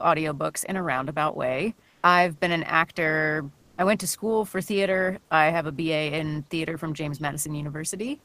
audiobooks in a roundabout way. I've been an actor. I went to school for theater. I have a BA in theater from James Madison University.